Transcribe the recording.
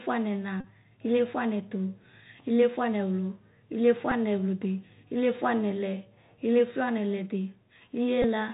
ilɛfuanɛtu, ilɛfuanɛwludi, ilɛfuanɛlɛ, ilɛfuanɛlɛdi,